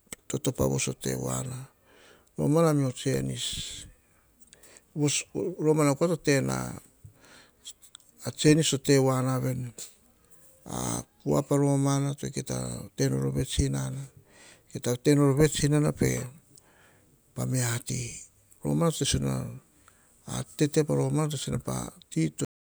toto pa voso tevoa na romana o mio chenis. Romana to tena chenis to te voana veni. Kuo po romana to kita te nor o vets inana kita tenor o vets nana pa mia ti. rmana to te sisio na tete romana te te sisio na na ti